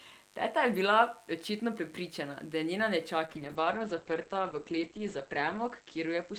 Teta je bila očitno prepričana, da je njena nečakinja varno zaprta v kleti za premog, kjer jo je